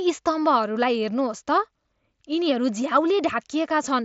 स्तम्भहरूलाई हेर्नुहोस् त। यिनीहरू झ्याउले ढाकिएका छन्।